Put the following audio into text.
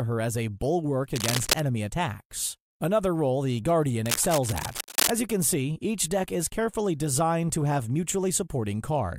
her as a bulwark against enemy attacks another role the Guardian excels at. As you can see, each deck is carefully designed to have mutually supporting cards.